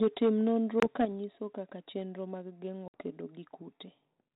jotim nonro ka nyiso kaka chenro mag geng'o kedo gi kute